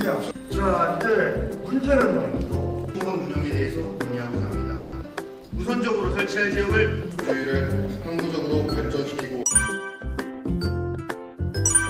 앞서 자 이제 문제는 말이죠 수건 운영에 대해서 문의하고자 합니다 우선적으로 설치할 지역을 주의를 항구적으로 결정시키고